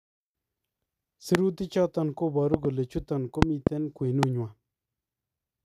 "Sirutiik choton koboru kole chuton komiten kwenut nywan